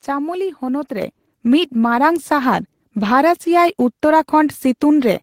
ᱪᱟᱢᱳᱞᱤ ᱦᱚᱱᱚᱛ ᱨᱮ ᱢᱤᱫᱢᱟᱨᱟᱝ ᱥᱟᱦᱟᱨ ᱵᱷᱟᱨᱟᱥᱤᱭᱟᱭ ᱩᱛᱚᱨᱟᱠᱷᱚᱸᱰ ᱥᱤᱛᱩᱱ ᱨᱮ